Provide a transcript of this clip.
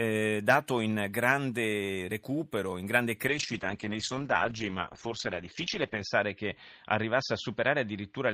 eh, dato in grande recupero, in grande crescita anche nei sondaggi, ma forse era difficile pensare che arrivasse a superare addirittura il